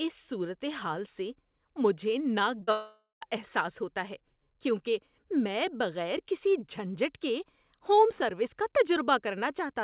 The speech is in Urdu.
اس صورت حال سے مجھے ناگواری احساس ہوتا ہے کیونکہ میں بغیر کسی جھنجھٹ کے ہوم سروس کا تجربہ کرنا چاہتا